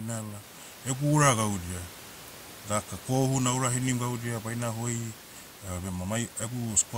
baina la, egu ura gaudia. Daka kohu naura henim gaudia baina hoi, bema mai, egu squad